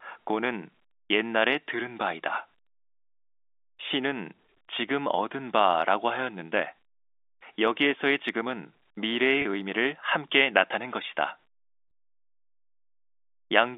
고는 옛날에 들은 바이다. 시는 지금 얻은 바라고 하였는데 여기에서의 지금은 미래의 의미를 함께 나타낸 것이다.